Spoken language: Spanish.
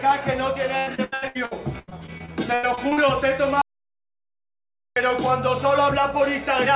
Reca, que no tienes remedio. Te lo juro, te he tomado Pero cuando solo hablas por Instagram